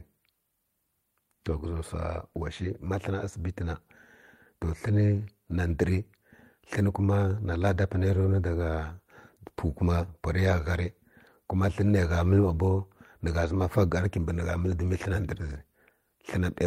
to ghə zi wsa wa ʒhi ma həna asibi tə na to həni na ndəri hən kuma nə ladda pana aja rə nuwi dagha pili kuma pwari ya gha rə kuma hən nə gha məl mna bow nə gha zəma fa gar kibi nə gha məl domin hən na ndər zi hən na bə